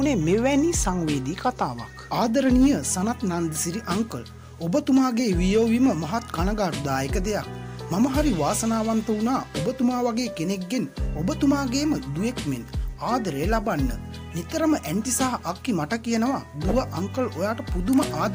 තිබුණේ මෙවැනි සංවේදී කතාවක්. ආදරණීය සනත් නන්දසිරි අංකල් ඔබතුමාගේ වියෝවීම මහත් කනගාටුදායක දෙයක්. මම හරි වාසනාවන්ත වුණා ඔබතුමා වගේ කෙනෙක්ගෙන් ඔබතුමාගේම දුවෙක්මෙන් ආදරය ලබන්න. නිතරම ඇන්ටි සහ අක්කි මට කියනවා දුව අංකල් ඔයාට පුදුම